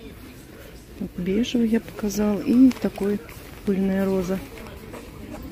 бежевый я показал и такой пыльная роза